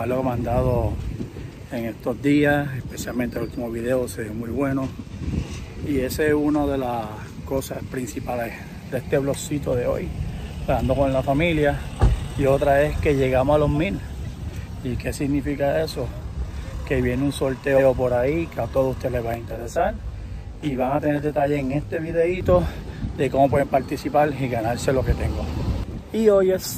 que han en estos días, especialmente el último video, se dio muy bueno. Y esa es una de las cosas principales de este blogcito de hoy, hablando con la familia. Y otra es que llegamos a los mil. ¿Y qué significa eso? que viene un sorteo por ahí que a todos ustedes les va a interesar y van a tener detalle en este videito de cómo pueden participar y ganarse lo que tengo. Y hoy es